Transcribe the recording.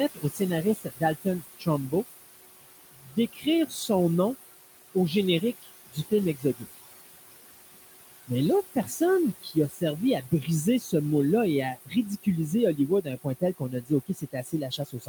au scénariste Dalton Trumbo d'écrire son nom au générique du film Exodus. Mais l'autre personne qui a servi à briser ce moule-là et à ridiculiser Hollywood à un point tel qu'on a dit, OK, c'est assez la chasse aux sorcières,